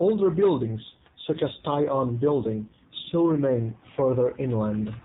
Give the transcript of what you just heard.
older buildings such as Tai On Building still remain further inland.